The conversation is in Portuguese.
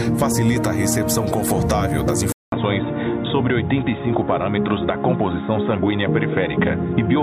facilita a recepção confortável das informações sobre 85 parâmetros da composição sanguínea periférica e